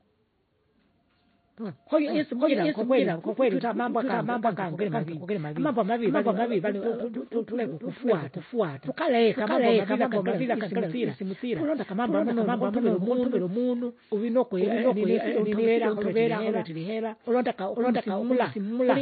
kwahiyo isimu jira vukwakweli tututwita amambo agangi agangi kukilimavivi, amambo amavivi vali ava tutundututu tuleke ukufwata, tukaleka amambo amavivi akangile isimu sila, tulondaga amambo amanonu guntovile umunu, uvinokwa ealinisida untuvera akuletire ihera, ulondaka kumsimu mula